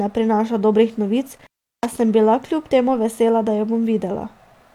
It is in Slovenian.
ne prinaša dobrih novic, sem bila kljub temu vesela, da jo bom videla.